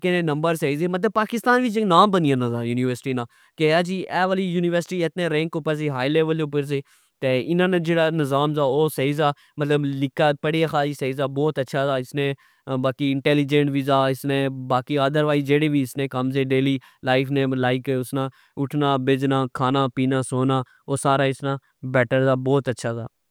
نے نمبر سہی سے. مطلب پاکستان وچ اک نابنی جانا سا یونیورسٹی نا کہ اہہ جی اے آلی یونیورسٹی سی اتنے رینک اپر سی ہائی لیول اپر سی .انا نا جیڑا نظام سا او سہی سا مطلب نکا پڑیا سہی سا بوت اچھا سا انٹیلیجینٹ وی سا باقی ادر وائز جتنے وی اسنے کم سے ڈیلی لائف نے لائک اسنا بجنا کھانا پینا سونا او سارا اسنا بیٹر سا بوت اچھا سا